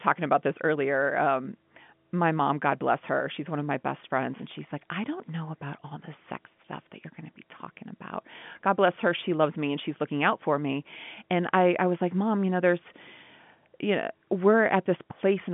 talking about this earlier. Um, my mom, God bless her, she's one of my best friends. And she's like, I don't know about all the sex stuff that you're going to be talking about. God bless her. She loves me and she's looking out for me. And I, I was like, Mom, you know, there's, you know, we're at this place in